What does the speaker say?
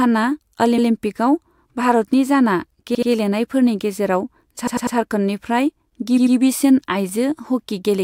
अलिम्पिकआव भारतनि जाना गेलेनायफोरनि गेजेराव झारखन्डनिफ्राय गिबिसिन आइजो ह'की